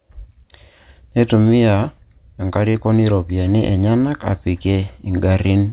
Neitumia enkarikoni iropiyiani enyenak apikie ingarrin